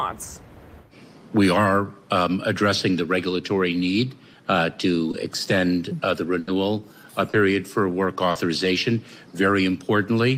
response we are um, addressing the regulatory need uh, to extend uh, the renewal uh, period for work authorization. Very importantly,